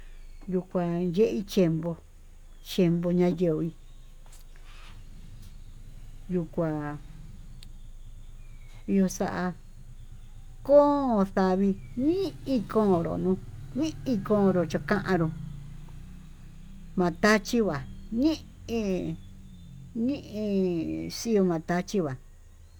yuu kua yee chenvo'o chinvo'ó ñayoí yuu kuá yuu xa'á ko'o savii nii konró nuu nii konró chika'a nró matachi nguá ñi'i ñi'i xiumatachí va'á